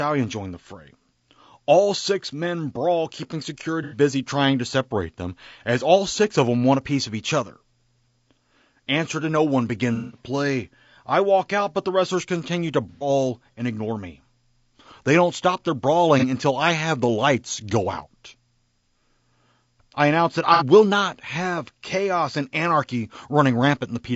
Stallion join the fray. All six men brawl, keeping security busy trying to separate them, as all six of them want a piece of each other. Answer to no one begins play. I walk out, but the wrestlers continue to brawl and ignore me. They don't stop their brawling until I have the lights go out. I announce that I will not have chaos and anarchy running rampant in the